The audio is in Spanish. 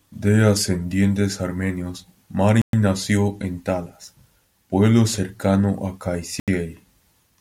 De ascendientes armenios, Mari nació en Talas pueblo cercano a Kayseri.